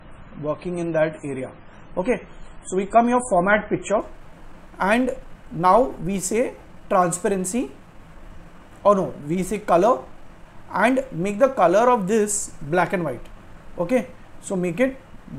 working in that area okay so we come here format picture and now we say transparency or no we say color and make the color of this black and white okay so make it